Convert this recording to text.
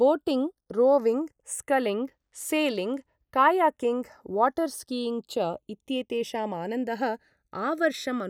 Boating, rowing, sculling, sailing, kayaking, water skiing च इत्येतेषामानन्दः आवर्षमनुभूयेत।